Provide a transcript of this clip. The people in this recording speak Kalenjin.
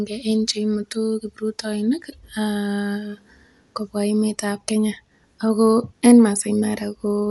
en che imutu kiprutoinik kobwa emetab Kenya. Ago en Masai Mara